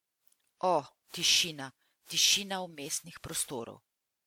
O tišina, tišina vmesnih prostorov.